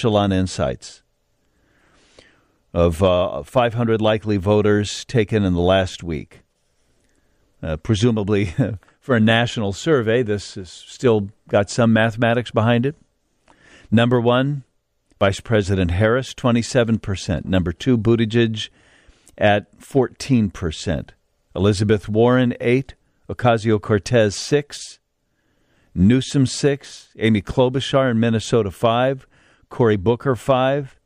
Echelon Insights. Of uh, 500 likely voters taken in the last week. Uh, presumably, for a national survey, this has still got some mathematics behind it. Number one, Vice President Harris, 27%. Number two, Buttigieg at 14%. Elizabeth Warren, 8. Ocasio Cortez, 6. Newsom six, Amy Klobuchar in Minnesota five, Cory Booker five,